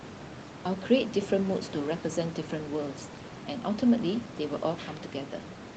I'll create different moods to represent different worlds and ultimately they will all come together